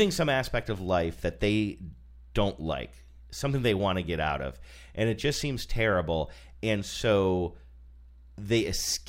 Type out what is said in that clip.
some aspect of life that they don't like, something they want to get out of. And it just seems terrible. And so they escape